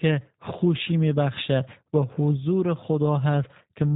که خوشی میبخشه و حضور خدا هست که ما